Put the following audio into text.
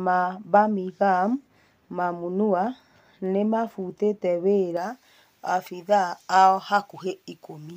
ma-Mbamigam) Momũnua nĩmafutĩte wĩra maobithaa ao hakuhĩ ikũmi.